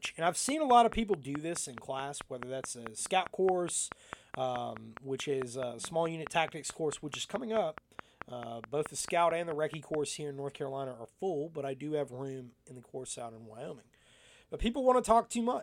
And I've seen a lot of people do this in class, whether that's a scout course, um, which is a small unit tactics course, which is coming up. Uh, both the scout and the recce course here in North Carolina are full, but I do have room in the course out in Wyoming. But people want to talk too